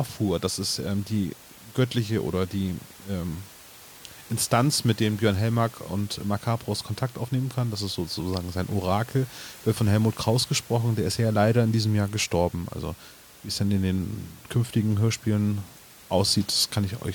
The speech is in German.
das ist ähm, die göttliche oder die ähm, Instanz, mit dem Björn Helmack und Macabros Kontakt aufnehmen kann. Das ist sozusagen sein Orakel. Wird von Helmut Kraus gesprochen, der ist ja leider in diesem Jahr gestorben. Also wie es denn in den künftigen Hörspielen aussieht, das kann ich euch,